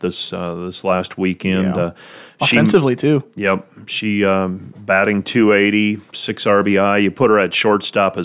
this uh, this last weekend. Yeah. Uh, Offensively she, too. Yep, she um, batting 280, six RBI. You put her at shortstop as